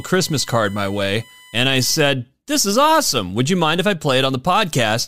Christmas card my way, and I said, This is awesome. Would you mind if I play it on the podcast?